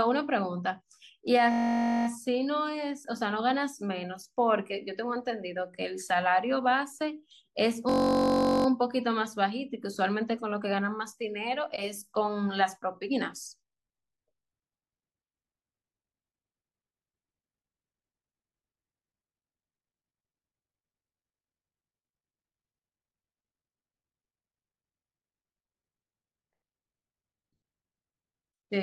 una pregunta, y así no es, o sea, no ganas menos porque yo tengo entendido que el salario base es un poquito más bajito y que usualmente con lo que ganan más dinero es con las propinas.